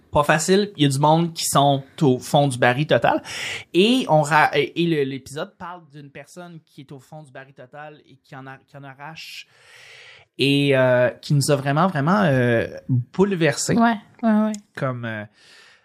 pas facile. Il y a du monde qui sont au fond du baril total. Et et l'épisode parle d'une personne qui est au fond du baril total et qui en, a, arrache et euh, qui nous a vraiment, vraiment bouleversé. Euh, bouleversés. Ouais, ouais, ouais. Comme. Euh,